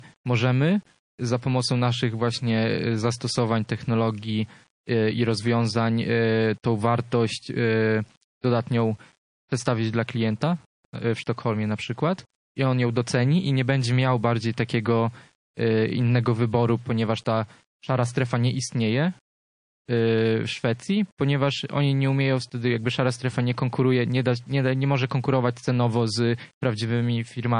możemy za pomocą naszych właśnie y, zastosowań, technologii y, i rozwiązań y, tą wartość dodatnią przedstawić dla klienta w Sztokholmie na przykład i on ją doceni i nie będzie miał bardziej takiego innego wyboru, ponieważ ta szara strefa nie istnieje w Szwecji, ponieważ oni nie umieją wtedy, jakby szara strefa nie konkuruje, nie, da, nie, da, nie może konkurować cenowo z prawdziwymi firmami